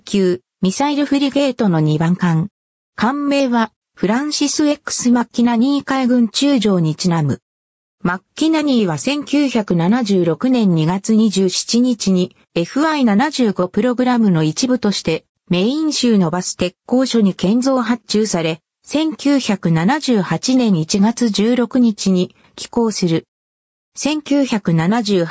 級、ミサイルフリゲートの2番艦。艦名は、フランシス・ X・ マッキナニー海軍中将にちなむ。マッキナニーは1976年2月27日に FI75 プログラムの一部としてメイン州のバス鉄工所に建造発注され、1978年1月16日に寄港する。1978